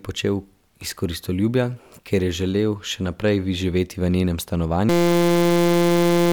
počel iz koristoljubja, ker je želel še naprej živeti v njenem stanovanju,